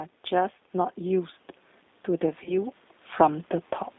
just not used to the view from the top